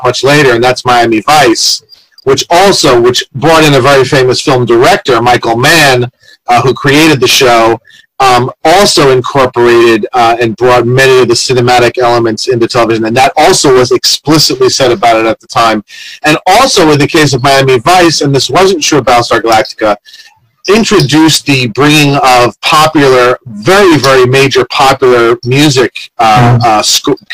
much later, and that's Miami Vice which also which brought in a very famous film director, Michael Mann, uh, who created the show. Um, also incorporated uh, and brought many of the cinematic elements into television, and that also was explicitly said about it at the time. And also, in the case of Miami Vice, and this wasn't true about star Galactica, introduced the bringing of popular, very, very major popular music uh, mm. uh, sc-